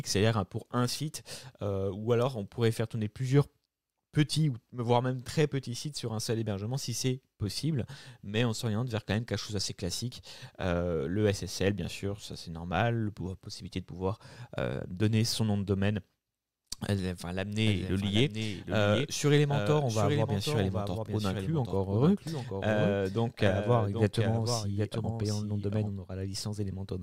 c'est-à-dire pour un site, ou alors on pourrait faire tourner plusieurs petit, voire même très petit site sur un seul hébergement si c'est possible, mais on s'oriente vers quand même quelque chose assez classique. Euh, le SSL, bien sûr, ça c'est normal, la possibilité de pouvoir euh, donner son nom de domaine enfin l'amener et le lier. Euh, sur Elementor, on va avoir bien sûr Elementor Pro d'inclus, encore heureux. Euh, donc à voir exactement si en payant le nom de domaine, on aura la licence d'Elementor